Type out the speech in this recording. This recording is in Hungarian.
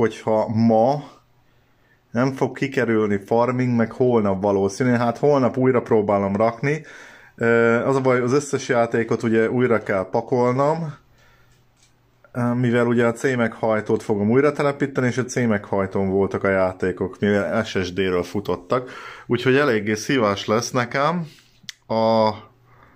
hogyha ma nem fog kikerülni farming, meg holnap valószínűleg. Hát holnap újra próbálom rakni. Az a baj, az összes játékot ugye újra kell pakolnom, mivel ugye a C meghajtót fogom újra telepíteni, és a C meghajtón voltak a játékok, mivel SSD-ről futottak. Úgyhogy eléggé szívás lesz nekem a